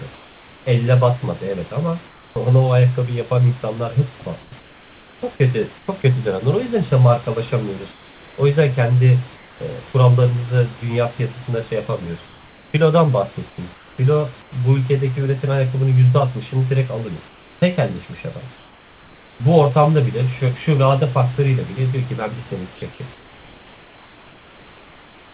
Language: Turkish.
Elle batmadı evet ama ona o ayakkabı yapan insanlar hepsi battı. Çok kötü, çok kötü dönemler. O yüzden işte markalaşamıyoruz. O yüzden kendi e, kurallarımızı dünya piyasasına şey yapamıyoruz. Filo'dan bahsettiniz. Filo bu ülkedeki üretilen ayakkabının %60'ını direkt alıyor. Tekelleşmiş adam. Bu ortamda bile şu, şu vade faktörüyle bile diyor ki ben bir senelik çek veririm sana.